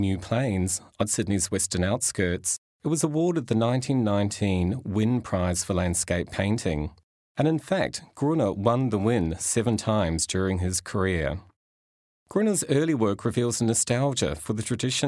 Emu Plains, on Sydney's western outskirts, it was awarded the 1919 Wynne Prize for Landscape Painting. And in fact, Gruner won the Wynne seven times during his career. Gruner's early work reveals a nostalgia for the traditions